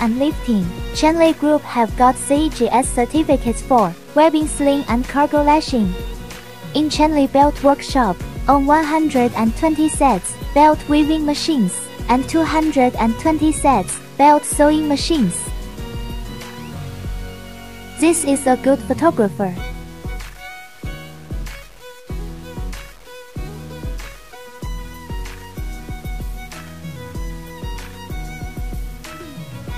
and lifting. Chenli Group have got CEGS certificates for webbing sling and cargo lashing. In Chenli Belt Workshop, on 120 sets, belt weaving machines, and 220 sets, belt sewing machines. This is a good photographer.